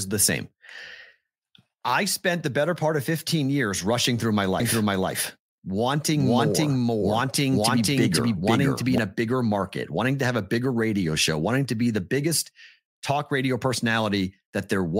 the same. I spent the better part of 15 years rushing through my life, wanting more, wanting to be bigger, wanting to be in a bigger market, wanting to have a bigger radio show, wanting to be the biggest talk radio personality that there